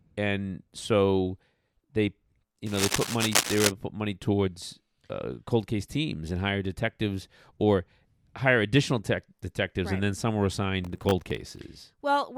and so they you know they put money they were able to put money towards uh, cold case teams and hire detectives or hire additional tech detectives, right. and then some were assigned cold cases. Well,